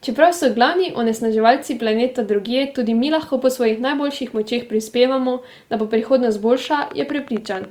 Čeprav so glavni onesnaževalci planeta drugje, tudi mi lahko po svojih najboljših močeh prispevamo, da bo prihodnost boljša, je prepričan.